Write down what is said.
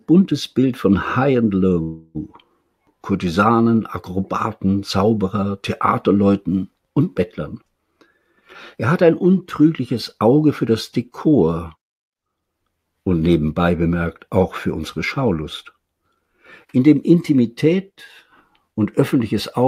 buntes Bild von High and Low, Kurtisanen, Akrobaten, Zauberer, Theaterleuten und Bettlern. Er hat ein untrügliches Auge für das Dekor und nebenbei bemerkt auch für unsere Schaulust. In dem Intimität und öffentliches